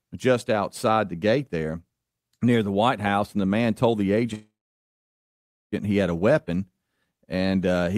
just outside the gate there near the White House. And the man told the agent he had a weapon and uh, he